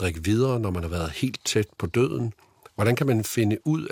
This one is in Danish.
drikke videre, når man har været helt tæt på døden? Hvordan kan man finde ud af